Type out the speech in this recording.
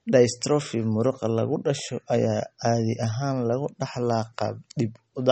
dystrophy muruqa lagu dhasho ayaa caadi ahaan lagu dhaxlaa qaab dib u